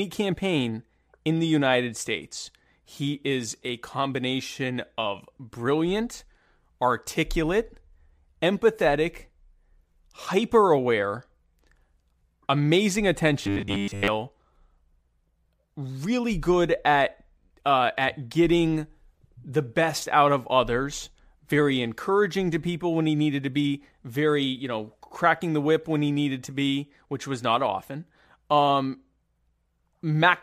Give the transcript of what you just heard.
campaign in the United States. He is a combination of brilliant, articulate, empathetic, hyper aware, amazing attention to detail, really good at uh, at getting the best out of others, very encouraging to people when he needed to be, very you know cracking the whip when he needed to be, which was not often. Um,